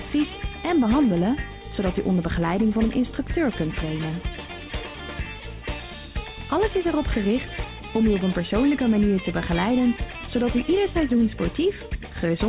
advies en behandelen, zodat u onder begeleiding van een instructeur kunt trainen. Alles is erop gericht om u op een persoonlijke manier te begeleiden, zodat u ieder seizoen sportief, gezond